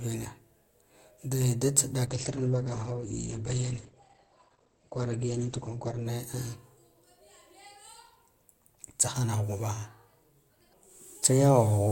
niya de da tsa daka thirna vakaho gi ba yene kwarga ina da kwarane tsaha naha ghuɓaha tsa yauwa ghub